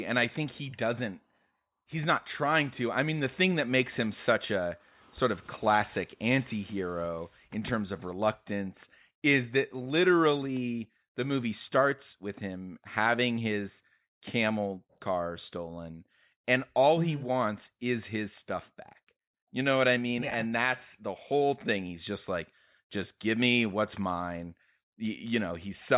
And I think he doesn't. He's not trying to. I mean, the thing that makes him such a sort of classic anti-hero in terms of reluctance is that literally the movie starts with him having his camel car stolen and all he mm-hmm. wants is his stuff back you know what I mean? Yeah. And that's the whole thing. He's just like, just give me what's mine. Y- you know, he's